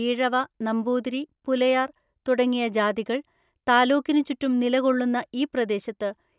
ഈഴവ, നമ്പൂതിരി, പുലയാർ തുടങ്ങിയ ജാതികൾ താലൂക്കിനു ചുറ്റും നിലകൊള്ളുന്ന ഈ പ്രദേശത്ത്